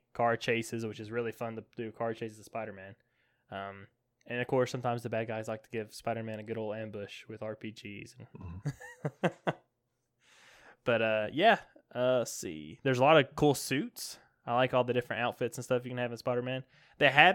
car chases, which is really fun to do car chases of Spider Man. Um, and of course, sometimes the bad guys like to give Spider Man a good old ambush with RPGs. Mm-hmm. but uh, yeah, uh, see, there's a lot of cool suits. I like all the different outfits and stuff you can have in Spider Man. They had